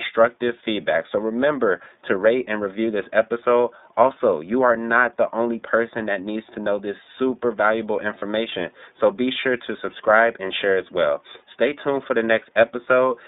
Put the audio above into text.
constructive feedback. So remember to rate and review this episode. Also, you are not the only person that needs to know this super valuable information. So be sure to subscribe and share as well. Stay tuned for the next episode.